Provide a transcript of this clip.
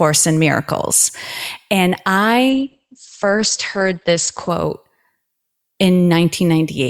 Course in Miracles. And I first heard this quote in 1998.